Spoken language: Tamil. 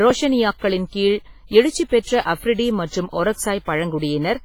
ரோஷனிய்யாக்களின் கீழ் எழுச்சி பெற்ற அப்ரிடி மற்றும் ஒரக்சாய் பழங்குடியினர்